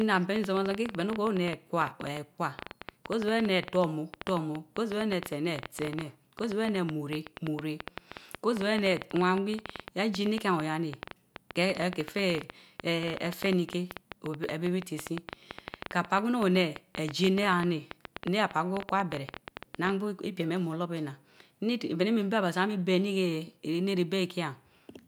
Nna ben nso nso ke pén ko ruun ane kwa weé kusm ko ze weé aneé tormo, tormo, ko ze wee aneé tsi ené ti ene, ko ze weé aneé mure muré, ko ze we ane oman gwia jie ini ken orian nee, he akefe een afeenike, abi ki isi, ka apaa gwen ipiem em Oran ane elie ine yen ne, ne qui omon a bere, nna bun Olabor bu ina miferite, feni mi bé abasan bi be ineye ini ribe iki yen,